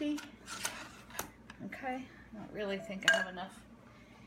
Okay. I don't really think I have enough